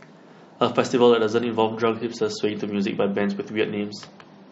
A festival that doesn't involve drunk hipsters swaying to music by bands with weird names